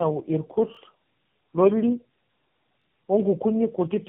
irkurt loriri onkukuni kutiti